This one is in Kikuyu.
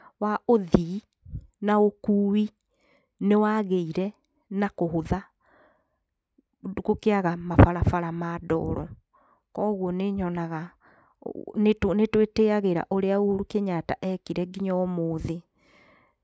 wa ũthii na ũkui, nĩ wagĩire nakũhũtha gũkĩaga mabarabara ma ndoro, kwoguo nĩ nyonaga, nĩ nĩ twĩtĩyagĩra ũrĩa Uhuru Kenyatta ekire nginya ũmũthĩ,